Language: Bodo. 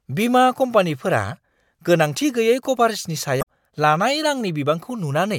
बिमा कम्पानिफोरा गोनांथि गैयै क'भारेजनि सायाव लानाय रांनि बिबांखौ नुनानै